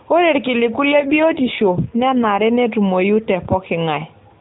Ore ilkiliku le biotisho nenare netumoyu te pooking'ae.